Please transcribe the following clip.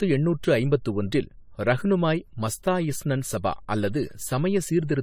எண்ணூற்று ஐம்பத்து ஒன்றில் ரஃனுமாய் மஸ்தாயிஸ்னன் சபா அல்லது சமய சீர்த்திருத்த